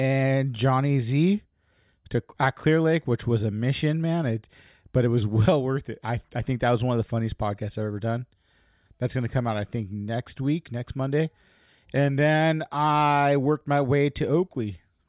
and Johnny Z to at Clear Lake, which was a mission, man. It, but it was well worth it. I, I think that was one of the funniest podcasts I've ever done. That's going to come out, I think, next week, next Monday. And then I worked my way to Oakley,